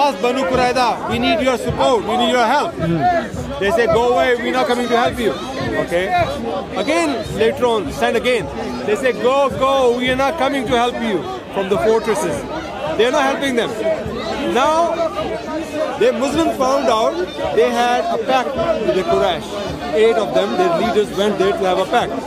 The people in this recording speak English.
ask Banu Qurayda, we need your support, we need your help. Mm. They say, go away, we're not coming to help you. Okay. Again, later on, send again. They say, go, go, we are not coming to help you from the fortresses. They are not helping them. Now, the Muslims found out they had a pact with the Quraysh. Eight of them, their leaders went there to have a pact.